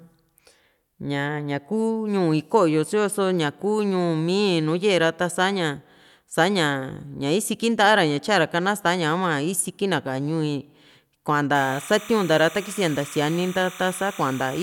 ña ña kuu ñuu iko´yo tyo so ñaku ñuu mii nuyai ra ta sa´ña ña isiki nta´a ra tyara kanasta ha hua isiki na ´ka ñuu´i kuanta satiunta ra ta kisianta saini nta ta sa kuanta